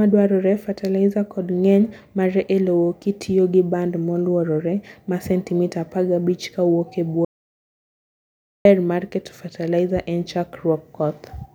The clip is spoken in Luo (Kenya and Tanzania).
madwarore, fertilizer kod ngeny mare e lowo kitiyo gi band moluorore ma centimita apagapich kawuok e buo maber mar keto fertilizer en chakruog koth.